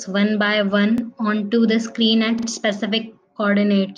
one-by-one onto the screen at specific co-ordinates.